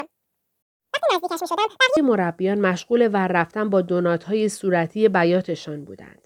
وقتی نزدیکش می شدم بقیه مربیان مشغول ور رفتن با دونات های صورتی بیاتشان بودند.